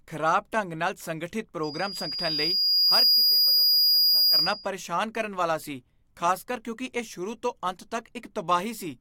ਖਰਾਬ ਢੰਗ ਨਾਲ ਸੰਗਠਿਤ ਪ੍ਰੋਗਰਾਮ ਸੰਗਠਨ ਲਈ ਹਰ ਕਿਸੇ ਵੱਲੋਂ ਪ੍ਰਸ਼ੰਸਾ ਕਰਨਾ ਪਰੇਸ਼ਾਨ ਕਰਨ ਵਾਲਾ ਸੀ, ਖ਼ਾਸਕਰ ਕਿਉਂਕਿ ਇਹ ਸ਼ੁਰੂ ਤੋਂ ਅੰਤ ਤੱਕ ਇੱਕ ਤਬਾਹੀ ਸੀ।